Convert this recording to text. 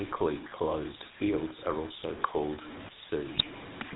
closed fields are also called "C".